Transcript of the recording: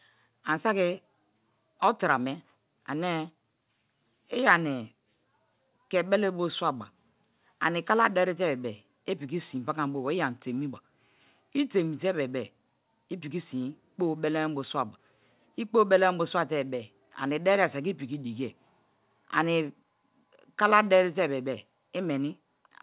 Ani saki otirame ane-e iyani ke̱ belebo swaba, ani kala darite-e be-e ipiki sin pakamboba or iyanitemi ba, itemite be-e i piki sin kpo beleme bo swaba i kpo-o belemebo swate-e ani derie saki piki dikiye. Ani kala darite bebe-e i weni